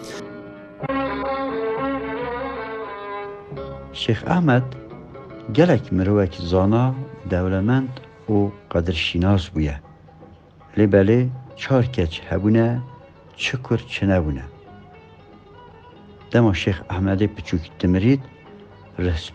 شێخ ئەحمەد گەلێک مرۆوەکی زانا دەولەمەند و قەدرشیناس بووە. لی بله چار هبونه چکر چکر نبونه دمو شیخ احمد پچوک ئەحمەدی رسپی